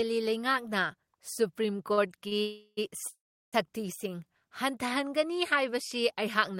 ꯂꯩꯉꯥꯛꯅ ꯁꯨꯄ꯭ꯔꯤꯝ ꯀꯣꯔ꯭ꯠꯀꯤ ꯁꯛꯇꯤꯁꯤꯡ ꯍꯟꯊꯍꯟꯒꯅꯤ ꯍꯥꯏꯕꯁꯤ ꯑꯩꯍꯥꯛꯅ